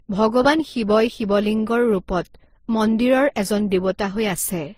ভগৱান শিৱই শিৱ লিংগৰ ৰূপত মন্দিৰৰ এজন দেৱতা হৈ আছে।